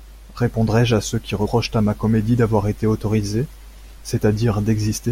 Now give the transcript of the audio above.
Répondrai-je à ceux qui reprochent à ma comédie d'avoir été autorisée, c'est-à-dire d'exister